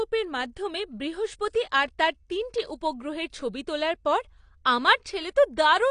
মাধ্যমে বৃহস্পতি আর তার তিনটে উপগ্রহের ছবি তোলার পর আমার ছেলে তো দারুণ